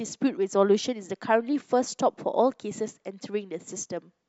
dispute resolution is the currently first stop for all cases entering the system